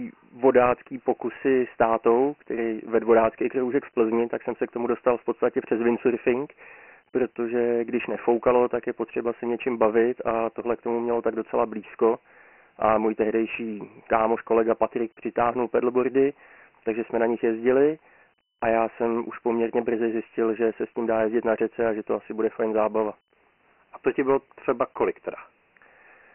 vodácký pokusy s tátou, který ved vodácký kroužek v Plzni, tak jsem se k tomu dostal v podstatě přes windsurfing, protože když nefoukalo, tak je potřeba se něčím bavit a tohle k tomu mělo tak docela blízko. A můj tehdejší kámoš kolega Patrik přitáhnul pedalboardy, takže jsme na nich jezdili – a já jsem už poměrně brzy zjistil, že se s tím dá jezdit na řece a že to asi bude fajn zábava. A to ti bylo třeba kolik teda?